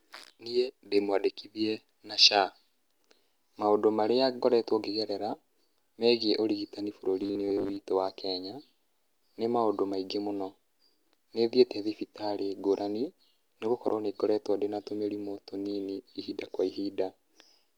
Niĩ ndĩmwandĩkithie na SHA. Maũndũ marĩa ngoretwo ngĩgerera megiĩ ũrigitani bũrũri-inĩ ũyũ witũ wa Kenya, nĩ maũndũ maingĩ mũno. Nĩ thiĩte thibitarĩ ngũrani nĩ gũkorwo nĩ ngoretwo ndĩna tũmĩrimũ tũnini ihinda kwa ihinda,